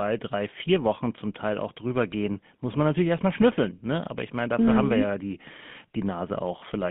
drei, vier Wochen zum Teil auch drüber gehen. Muss man natürlich erstmal schnüffeln. Ne? Aber ich meine, dafür mhm. haben wir mhm. ja die, die Nase auch vielleicht